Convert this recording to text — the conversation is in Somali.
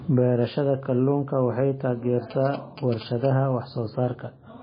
Beerashada kalluunka waxay taageertaa warshadaha wax soo saarka.